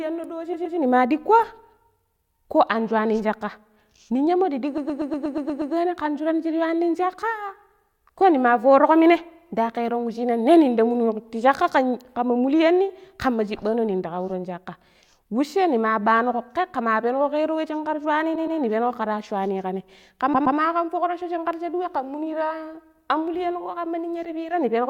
mulliano tojji nima ɗikkoa ko an shwa nin chakka ninyan mo da ɗigani kan shuran shir yuwani nin shakka ko nima forugo minee da keron washi na ne ninda munu ti shakka kam ma mullianni kama shiɓɓa no ninda kauron chakka wusha nima ɓanugo ke kama pengo kero wa shingar shuwani ni pengo karra shuani ka ne kama kam fukrocco shingar shadu wai kan muni ti an muliango kama ninya ti piran ni pengo